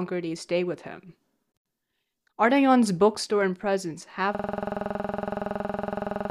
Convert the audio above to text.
longer they stay with him. Ardalion's bookstore and presence have